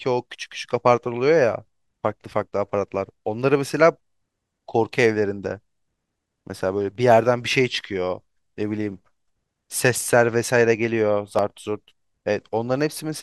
o küçük küçük apartlar oluyor ya. Farklı farklı aparatlar. Onları mesela korku evlerinde. Mesela böyle bir yerden bir şey çıkıyor. Ne bileyim sesler vesaire geliyor. Zart zurt. Evet onların hepsi mesela